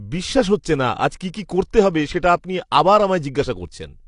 বিশ্বাস হচ্ছে না, আজ কী কী করতে হবে সেটা আপনি আবার আমায় জিজ্ঞাসা করছেন!